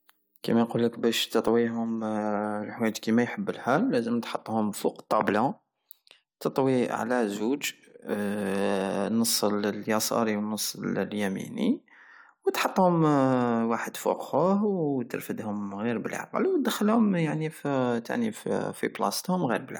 كيما يقولك بش تطويهم للل- لحوايج كيما يحب الحال للزم تحطهم فوق الطابلة تطوي علازوج نص اليساري والنص اليميني وتحطهم وحد فوق خوه وترفدهم غير بلعقل ودخلهم يعني فتاني- فبلصتهم غير